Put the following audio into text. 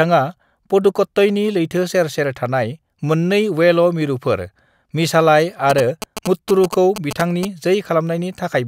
"बिथाङा पुदुकट्टईनि लैथो सेर-सेर थानाय मोननै 'वेल' मिरुफोर, मिझालाई आरो मुत्तुरुखौ बिथांनि जै खालामनायनि थाखायबो